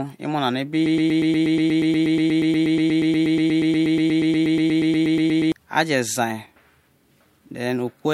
yo emo̱ na no abi aje ze̱ a then ukuho